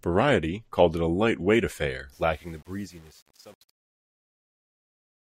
"Variety" called it a "lightweight affair lacking the breeziness and substance of earlier entries.